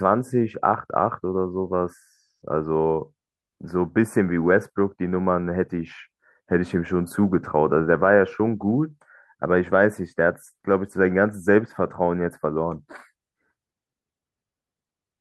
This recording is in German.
20 8 8 oder sowas. Also so ein bisschen wie Westbrook, die Nummern hätte ich, hätte ich ihm schon zugetraut. Also der war ja schon gut, aber ich weiß nicht, der hat, glaube ich, sein ganzes Selbstvertrauen jetzt verloren.